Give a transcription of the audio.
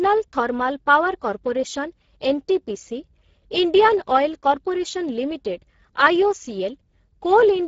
thermal Power Corporation NTPC, Indian Oil Corporation Limited IOCL, coal